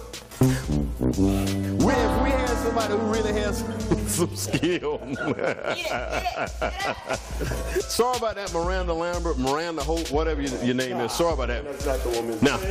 somebody who really has some skill. Sorry about that, Miranda Lambert, Miranda Holt, whatever your, your name is. Sorry about that. That's not the woman. Now,